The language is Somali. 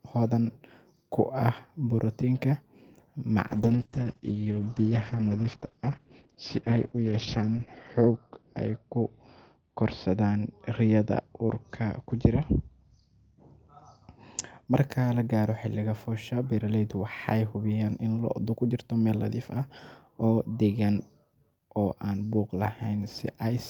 hodan kuaah Protinka, Maacdanta iyo biyaha nadhifta ah si ay u yeeeshan xoog ay kukorsdan Riayada uurka kujira. Marakb lagaaro xilyada foosha beraleydu waxay hubiyan in Loodu kujirta meel nadhif ah o dagan o an buuq laheyn si aysan